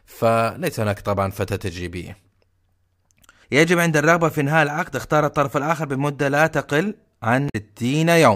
فليس هناك طبعا فتره تجريبيه يجب عند الرغبه في انهاء العقد اختار الطرف الاخر بمده لا تقل عن 60 يوم